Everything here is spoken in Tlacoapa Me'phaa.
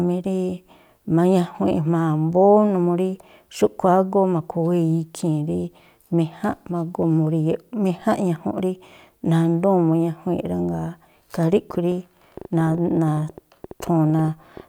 mí, rí mañajuinꞌ jmaa̱ mbóó, numuu rí xúꞌkhui̱ ágoo ma̱khu̱wé ikhii̱n rí méjánꞌ, ma̱goo muri̱ye̱ꞌ méjánꞌ ñajunꞌ rí nandúu̱n muñajuinꞌ rá. Jngáa̱ ikhaa ríꞌkhui̱